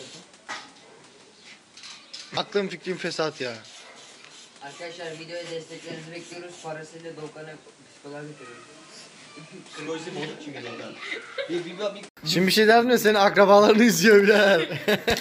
Aklım fikrim fesat ya. Arkadaşlar videoya desteklerinizi bekliyoruz. Parasıyla Doğukan'a psikoloğa götürüyoruz. Psikolojisi bozuk çünkü Doğukan. Bir, bir, bir, bir... Şimdi bir şey der mi? Senin akrabalarını izliyor birader.